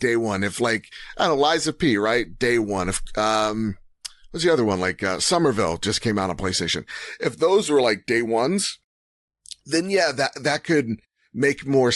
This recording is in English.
day one, if like, I don't know, Lies of P, right? Day one. If, um, what's the other one? Like, uh, Somerville just came out on PlayStation. If those were like day ones, then yeah, that, that could make more